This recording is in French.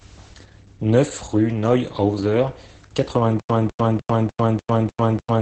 neuf rue Neuhauser, quatre-vingt-dix